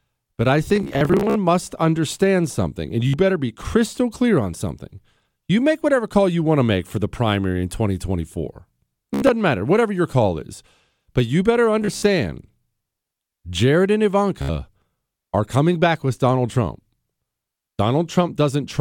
but I think everyone must understand something, and you better be crystal clear on something. You make whatever call you want to make for the primary in 2024. It doesn't matter, whatever your call is. But you better understand Jared and Ivanka are coming back with Donald Trump. Donald Trump doesn't